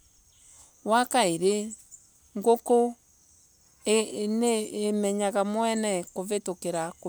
Wakaīrī ngūkū nī īmenyaga mwene kūvītūkīra